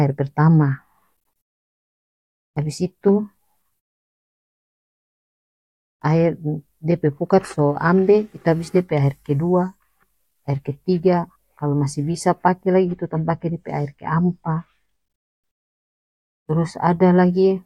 aer pertama abis itu aer dia pe pukat so ambe itu abis dia pe aer kedua aer ketiga kalo masih bisa pake lagi tu tong pake dia pe aer keampa trus ada lagi